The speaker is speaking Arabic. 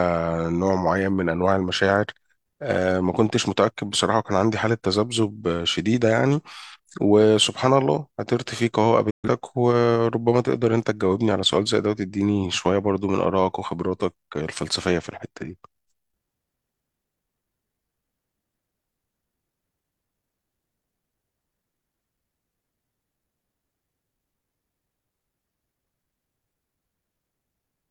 بيها نوع معين من أنواع المشاعر آه، ما كنتش متأكد بصراحة وكان عندي حالة تذبذب شديدة يعني وسبحان الله عثرت فيك اهو قابلتك وربما تقدر انت تجاوبني على سؤال زي ده وتديني شوية برضو من آرائك وخبراتك الفلسفية في الحتة دي